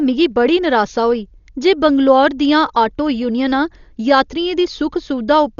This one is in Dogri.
मिगी बड़ी नरासा होई जे बंगलूरू दियां आटो यूनियनां यात्रियें दी सुख सुवधा